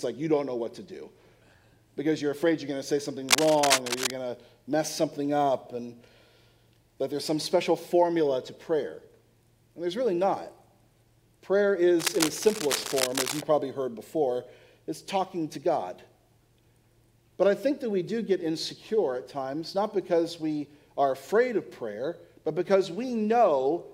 like, you don't know what to do because you're afraid you're going to say something wrong or you're going to mess something up and that there's some special formula to prayer. And there's really not. Prayer is, in its simplest form, as you probably heard before, is talking to God. But I think that we do get insecure at times, not because we are afraid of prayer, but because we know